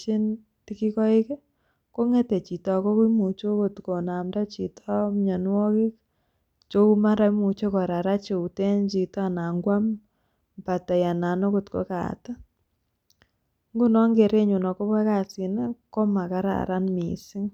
tegikoik ii kong'ete chito ago imuche agot konamda chito mianwogik cheu mara imuche korarach eut en chito anan koam batai anan agot ko katit. Ngunon kerenyun agobo kasini ko makararan mising